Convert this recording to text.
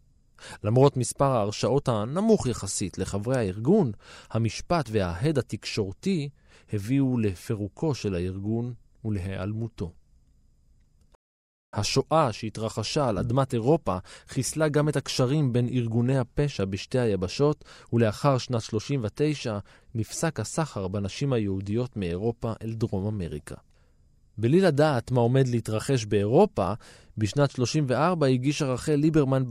למרות מספר ההרשעות הנמוך יחסית לחברי הארגון, המשפט וההד התקשורתי הביאו לפירוקו של הארגון ולהיעלמותו. השואה שהתרחשה על אדמת אירופה חיסלה גם את הקשרים בין ארגוני הפשע בשתי היבשות, ולאחר שנת 39 נפסק הסחר בנשים היהודיות מאירופה אל דרום אמריקה. בלי לדעת מה עומד להתרחש באירופה, בשנת 34 הגישה רחל ליברמן